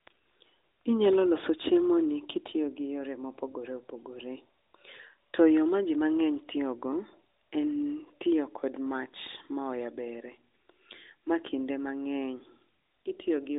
Inyalo loso chiemo ni kitiyo gi yore ma opogore opogore. To yoo ma jii mangeny tiyogo en tiyo kod mach ma oyebere, ma kinde mangeny itiyo gi